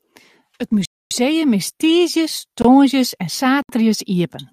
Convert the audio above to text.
It museum is tiisdeis, tongersdeis en saterdeis iepen.